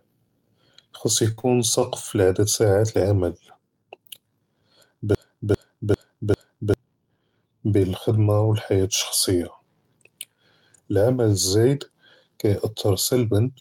חַאס יְקוּן סַקַּף לְעַדַד סַעַאת אֶלְעֻמַל, בַּאש בֵּין אֶלְכַּדְמָה וְאֶלְחַיַאת אֶלְשַּׁחְסִיָּה, אֶלְעֻמַל אֶלְזַאיד כְּתְאַתֵּר סַלְבָּן